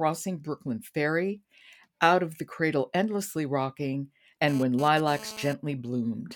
Crossing Brooklyn Ferry, Out of the Cradle Endlessly Rocking, and When Lilacs Gently Bloomed.